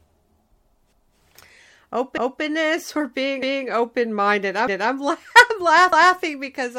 openness or being open minded. I'm, I'm laughing because I